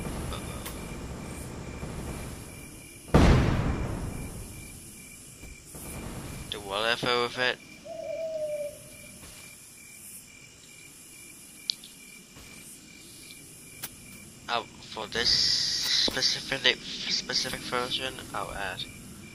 of it. Out oh, for this specific specific version, I'll add.